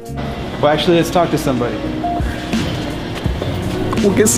Well, actually, let's talk to somebody. We'll get